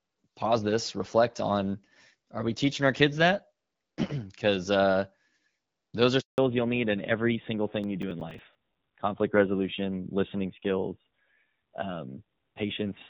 pause this, reflect on are we teaching our kids that? Because uh, those are skills you'll need in every single thing you do in life conflict resolution, listening skills, um, patience,